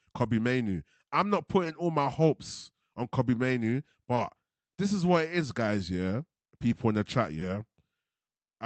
Kobbie Mainoo, I'm not putting all my hopes on Kobbie Mainoo, but this is what it is, guys. Yeah, people in the chat. Yeah,